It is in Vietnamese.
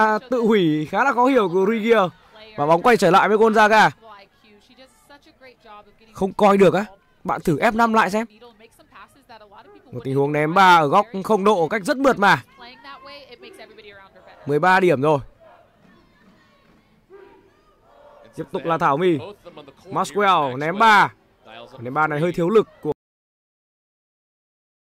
tự hủy khá là khó hiểu của Rigier. Và bóng quay trở lại với Gonzaga. Không coi được á. Bạn thử F5 lại xem. Một tình huống ném ba ở góc không độ cách rất mượt mà. 13 điểm rồi Tiếp tục là Thảo My Maxwell ném 3 Ném 3 này hơi thiếu lực của